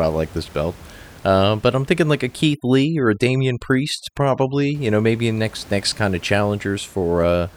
I like this belt. Uh, but I'm thinking like a Keith Lee or a Damian Priest, probably. You know, maybe next next kind of challengers for uh,